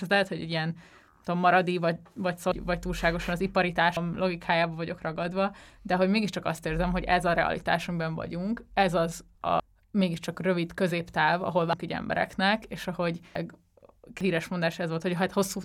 az lehet, hogy ilyen tudom, maradi, vagy, vagy szozdám, vagy, vagy túlságosan az ipari társadalom logikájába vagyok ragadva, de hogy mégiscsak azt érzem, hogy ez a realitásunkban vagyunk, ez az a mégiscsak rövid középtáv, ahol adnunk így embereknek, és ahogy tényleg híres mondás ez volt, hogy hát hosszú